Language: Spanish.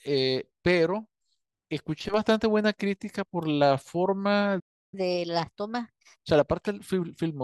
eh, pero escuché bastante buena crítica por la forma de las tomas, o sea, la parte fil-